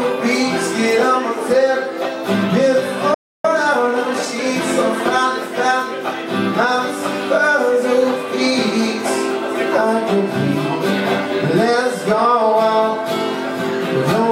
Get on my the sheets i finally found I can Let's go